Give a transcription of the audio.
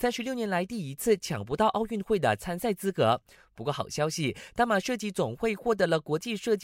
三十六年来第一次抢不到奥运会的参赛资格。不过好消息，大马射击总会获得了国际射击